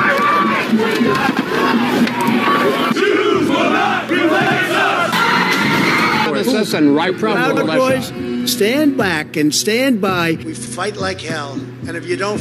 us Right Proud Boys. Stand back and stand by. We fight like hell, and if you don't